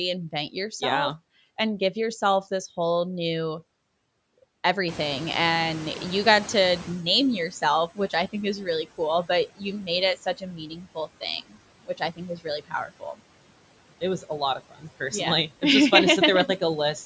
reinvent yourself yeah. and give yourself this whole new everything and you got to name yourself which i think is really cool but you made it such a meaningful thing which i think is really powerful it was a lot of fun personally yeah. it was just fun to sit there with like a list